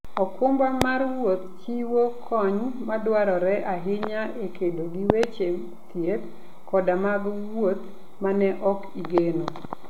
okumba mar wuoth chiwo kony madwarore ahinya e kedo gi weche thieth koda mag wuoth ma ne ok igeno.